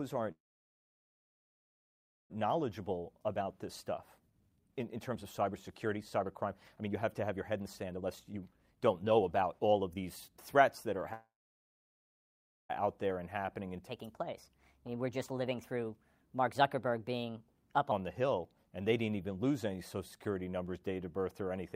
aren't knowledgeable about this stuff, in, in terms of cybersecurity, cybercrime, I mean, you have to have your head in the sand unless you don't know about all of these threats that are out there and happening and taking place. I mean, we're just living through Mark Zuckerberg being up on the hill, and they didn't even lose any Social Security numbers, date of birth, or anything